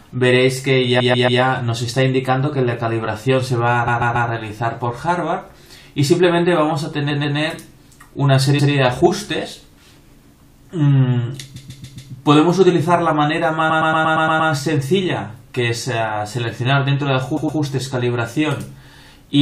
veréis que ya nos está indicando que la calibración se va a realizar por hardware y simplemente vamos a tener una serie de ajustes. Mm, podemos utilizar la manera más sencilla, que es eh, seleccionar dentro de ajustes calibración